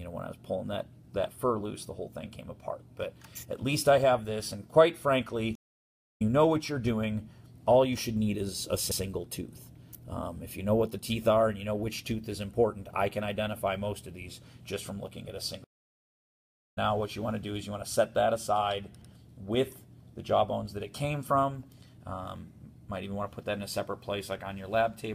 know, when I was pulling that that fur loose, the whole thing came apart. But at least I have this, and quite frankly, you know what you're doing, all you should need is a single tooth. Um, if you know what the teeth are and you know which tooth is important, I can identify most of these just from looking at a single now what you want to do is you want to set that aside with the jawbones that it came from. Um, might even want to put that in a separate place, like on your lab